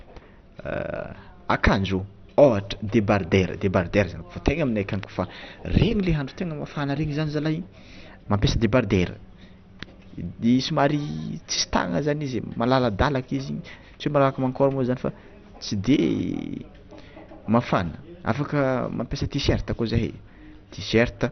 akanjo ôhatra debardeur, debardeur zagny fitegny aminay akagny regny le andro le tegna mafana regny zany zala mampiasa debardeur de somary tsisy tagnagna zany izy igny malaladalaka izy igny tsy malaky mankôry mo zany fa tsy de mafana afaka mampiasa tisrta kô zahay tiserta